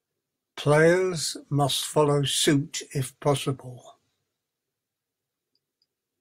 Players must follow suit if possible.